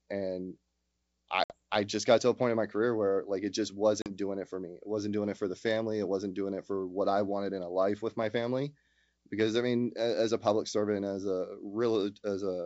And I I just got to a point in my career where like it just wasn't doing it for me. It wasn't doing it for the family. It wasn't doing it for what I wanted in a life with my family. Because I mean, as a public servant, as a real, as a